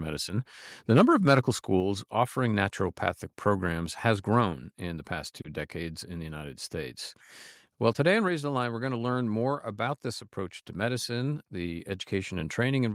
medicine, the number of medical schools offering naturopathic programs has grown in the past two decades in the United States. Well, today on Raising the Line, we're going to learn more about this approach to medicine, the education and training